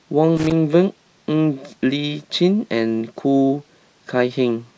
Wong Meng Voon Ng Li Chin and Khoo Kay Hian